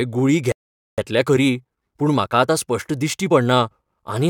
गुळी घेतल्या खरी, पूण म्हाका आतां स्पश्ट दिश्टी पडना आनी